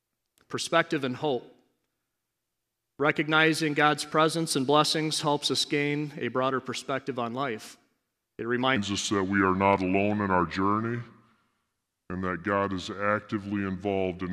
Perspective and hope. Recognizing God's presence and blessings helps us gain a broader perspective on life. It reminds us that we are not alone in our journey and that God is actively involved in